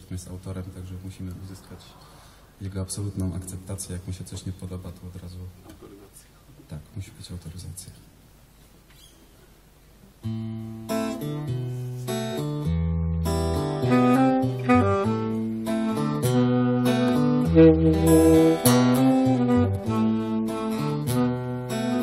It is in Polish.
jest autorem, także musimy uzyskać jego absolutną akceptację. Jak mu się coś nie podoba, to od razu. Autoryzacja. Tak, musi być autoryzacja.